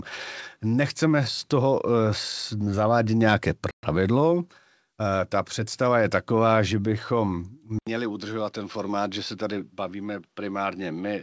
Nechceme z toho eh, zavádět nějaké pravidlo, eh, ta představa je taková, že bychom měli udržovat ten formát, že se tady bavíme primárně my,